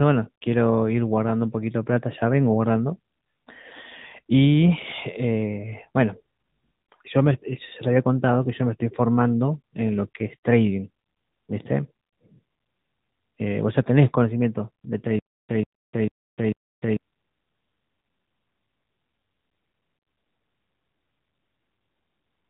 bueno, quiero ir guardando un poquito de plata, ya vengo guardando. Y, eh, bueno, yo, me, yo ya te había contado que yo me estoy formando en lo que es trading, viste. Eh, vos ya tenés conocimiento de trading.